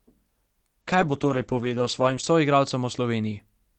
Kaj bo torej povedal svojim soigralcem o Sloveniji?